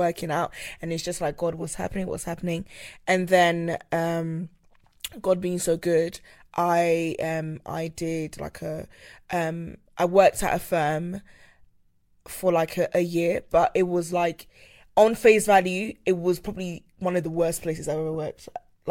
working out and it's just like God what's happening what's happening and then um God being so good I um I did like a um I worked at a firm for like a, a year but it was like on face value it was probably one of the worst places I've ever worked